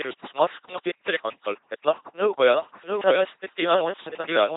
kirjutas Musk oma Twitteri kontol, et lahkub nõukojast, lisades, et kliimamuutused on reaalsed.